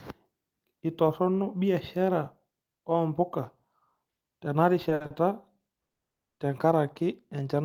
Itorrono biashara oompuka tenarishata t4nkaraki enchan